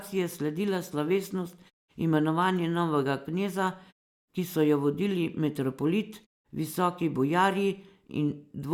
je sledila slovesnost imenovanja novega kneza, ki so jo vodili metropolit, visoki bojarji in